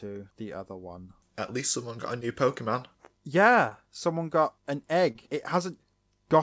to the other one? At least someone got a new Pokemon. Yeah, someone got an egg. It hasn't got